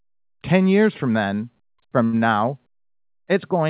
10 years from then, from now, it's going